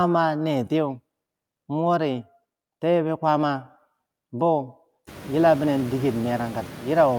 tiki wori tee, be kwaama yirau dikulaama la, yila binen merankala, yirau